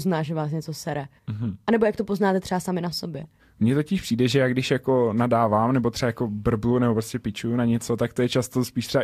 pozná, že vás něco sere? Mm-hmm. A nebo jak to poznáte třeba sami na sobě? Mně totiž přijde, že já když jako nadávám, nebo třeba jako brblu, nebo prostě piču na něco, tak to je často spíš třeba